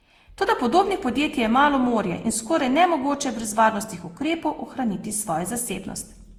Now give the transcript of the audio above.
Toda podobnih podjetij je malo morje in skoraj nemogoče je brez varnostnih ukrepov ohraniti svojo zasebnost.